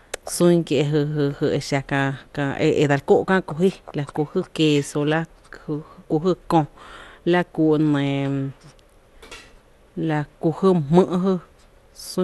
dxi jö llⱥ’ jmⱥⱥ huí’ ñó’ je re jni jö jö, kie’ jö jö, e ten ba guí’ jö ki ten ba jïï my ejö,